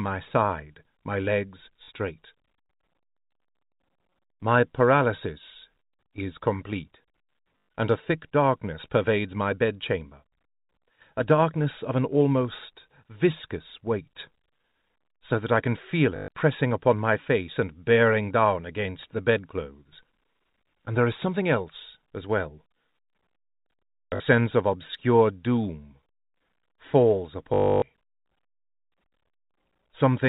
my side, my legs straight. My paralysis is complete, and a thick darkness pervades my bedchamber, a darkness of an almost viscous weight, so that I can feel pressing upon my face and bearing down against the bedclothes. And there is something else as well. A sense of obscure doom falls upon me something